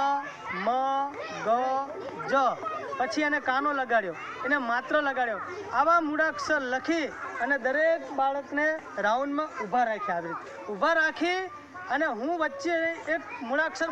મ ગ જ પછી એને કાનો લગાડ્યો એને માત્ર લગાડ્યો આવા મૂળાક્ષર લખી અને દરેક બાળકને રાઉન્ડમાં ઊભા રાખ્યા આવી ઊભા રાખી અને હું વચ્ચે એક મૂળાક્ષર